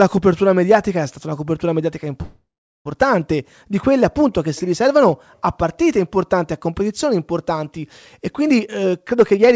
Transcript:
la copertura mediatica è stata una copertura mediatica importante, di quelle appunto che si riservano a partite importanti, a competizioni importanti e quindi eh, credo che ieri